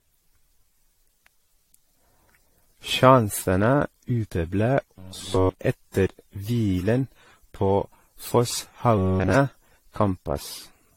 Sjansene uteble også etter hvilen på Fosshaugane Campus.